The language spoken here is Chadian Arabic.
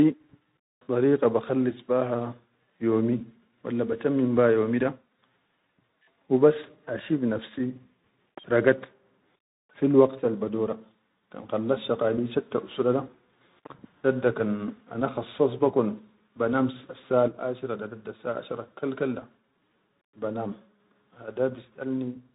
barikal ba khalis be ha yo mi walla ba tamim yomi be ha da, hubas a shif nafsi ragat fi waqtal badora, kan khallas shaqali chatta usura da dadda kan ana khasas be kun ba nam saʼal ashira da, dadda saʼa ashira kal-kal da ba nam ha da bisʼalni